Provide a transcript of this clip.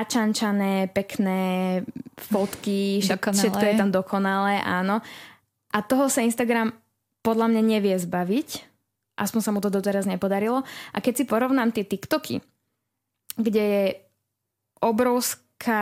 načančané, pekné fotky, všetko, všetko je tam dokonalé, áno. A toho sa Instagram podľa mňa nevie zbaviť. Aspoň sa mu to doteraz nepodarilo. A keď si porovnám tie TikToky, kde je obrovská